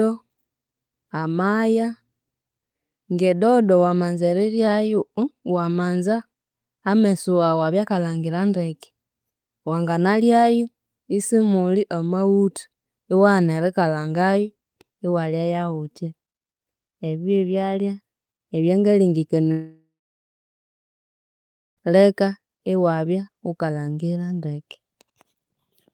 amaya, ng'e dodo wamanza eriryayu, uu wamanza amesu wawu abye akalhangira ndeke, wanganalyayu isimulhi amaghutha, iwaghana erikalhangayu, iwalya yawuthya, ebyo by'ebyalya eby'angalhengekanaya lheka iwabya wukalhangira ndeke.